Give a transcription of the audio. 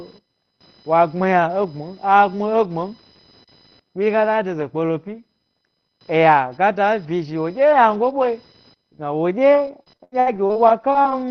wa gbmi yna egbm m a gbmi yna egbmi m ɓyini gala deze kpe lo pyi eyya gada vi zhi wo dye yanango ɓwayi gna woɗye nɗye a gi wo ɓwa kan